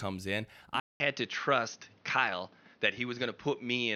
comes in. I had to trust Kyle that he was going to put me in